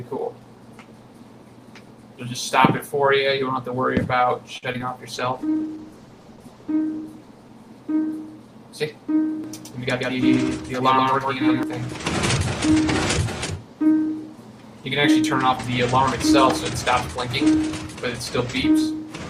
cool. It'll just stop it for you. You don't have to worry about shutting off yourself. See? And we got the, the alarm working and everything. You can actually turn off the alarm itself so it stops blinking, but it still beeps.